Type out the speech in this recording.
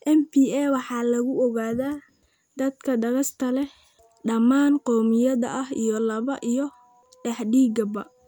MPA waxaa lagu ogaadaa dadka da' kasta leh, dhamaan qowmiyadaha, iyo lab iyo dheddigba.